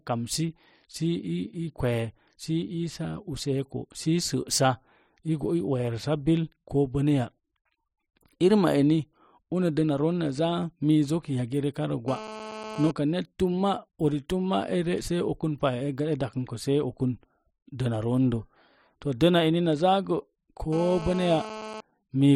kamsi sə i kwee sə i iisa useko səi səsa səiwerəsa bilkobənaya irin mari eni dəna roon na zaa miizok yage rekarə gwa’ noka net tumbna uri tumma e le'see okunpa e dakənkə see okən dənna roondə to dənna ena na zaa gəko bənnaya mii